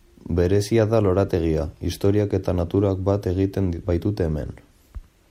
Berezia da lorategia, historiak eta naturak bat egiten baitute hemen.